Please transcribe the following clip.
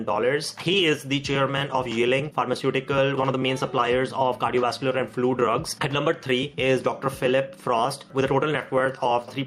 He is the chairman of Yiling Pharmaceutical, one of the main suppliers of cardiovascular and flu drugs. At number 3 is Dr. Phillip Frost with a total net worth of